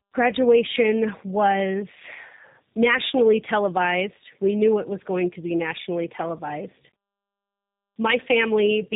graduation was nationally televised. We knew it was going to be nationally televised. My family,